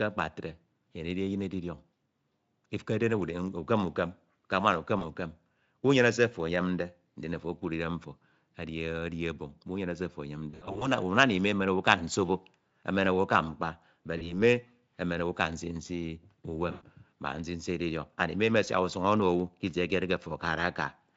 akpatre enyem ndidi eyin edidiọñ ifin eden owu ukem ukem, ke nwam ukem. ukem, unyene se ofo enyemde ndi ofo Okud idem mfo edi oboñ munyeneke se ofo enyemde owu, unana ime emen owu aka nsobo, emen own aka mkpa bedime emen own aka nsi nsi Uwem ma nsi nsi edidiọñ ant ime emi asiak usuñ ono owu K’itie kied eke afo akadeka.